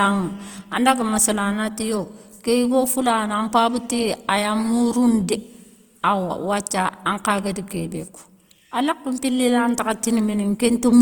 andaga massala anati yo, ké yigo foulané an mpaba ti aya mouroune dé, awa wathia ankha guér kébé ko. A lakhou mpili ran ntakh tini méné nkénti